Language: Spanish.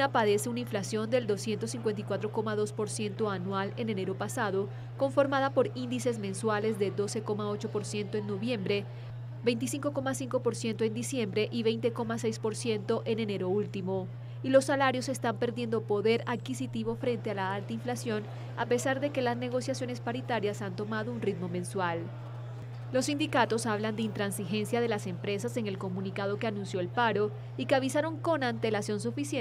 padece una inflación del 254,2% anual en enero pasado, conformada por índices mensuales de 12,8% en noviembre, 25,5% en diciembre y 20,6% en enero último. Y los salarios están perdiendo poder adquisitivo frente a la alta inflación, a pesar de que las negociaciones paritarias han tomado un ritmo mensual. Los sindicatos hablan de intransigencia de las empresas en el comunicado que anunció el paro y que avisaron con antelación suficiente